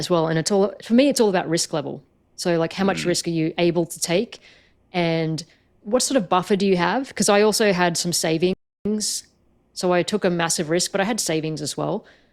as well. And it's all, for me, it's all about risk level. So, like, how much mm. risk are you able to take? And what sort of buffer do you have? Because I also had some savings. So, I took a massive risk, but I had savings as well.